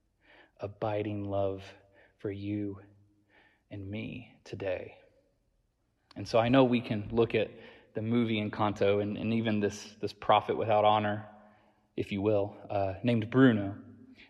abiding love for you and me today. And so I know we can look at the movie Encanto and, and even this, this prophet without honor, if you will, uh, named Bruno.